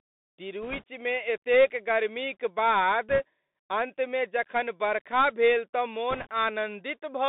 तिरूचिमे एतेक गर्मीक बाद अन्तमे जखन बरखा भेल तँ मोन आनन्दित भऽ